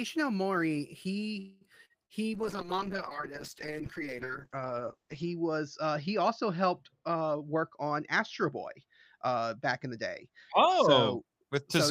Ishinomori he he was a manga artist and creator. Uh. He was uh. He also helped uh work on Astro Boy. Uh, back in the day. Oh, so with Tezuka.